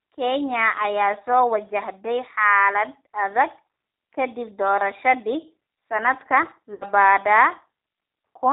Kenya ayaa soo wajahday xaalad adag kadib doorashadii sanadka labada kun